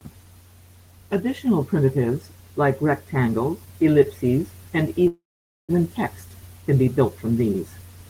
Additional primitives like rectangles, ellipses, and even text can be built from these.